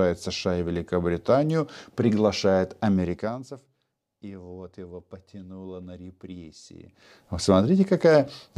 США и Великобританию, приглашает американцев, и вот его потянуло на репрессии. Смотрите, какая